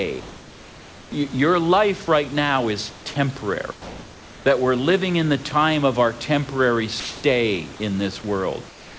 Your life right now is temporary, that we're living in the time of our temporary stay in this world.